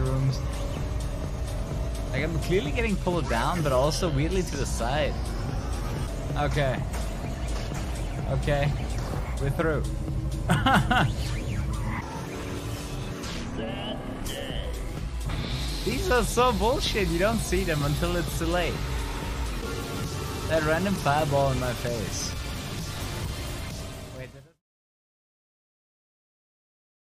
rooms. Like I'm clearly getting pulled down, but also weirdly to the side. Okay. Okay. We're through. These are so bullshit, you don't see them until it's too late. That random fireball in my face. Wait, that doesn't even that doesn't even push you out?